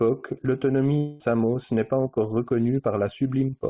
l'époque, l'autonomie Samos n'est pas encore reconnue par la Sublime